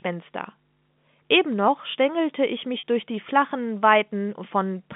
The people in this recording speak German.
Gespenster. Eben noch stängelte ich mich durch die flachen Weiten von